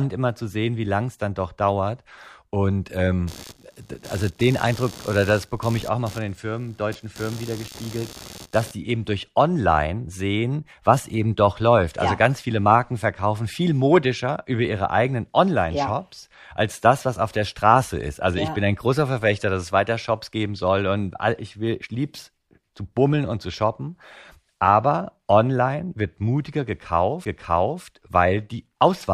immer zu sehen, wie lang es dann doch dauert. Und ähm, also den Eindruck, oder das bekomme ich auch mal von den Firmen, deutschen Firmen wieder gespiegelt, dass die eben durch Online sehen, was eben doch läuft. Also ganz viele Marken verkaufen viel modischer über ihre eigenen Online-Shops ja. als das, was auf der Straße ist. Also ja. ich bin ein großer Verfechter, dass es weiter Shops geben soll und ich, will, ich lieb's zu bummeln und zu shoppen. Aber online wird mutiger gekauft, weil die Auswahl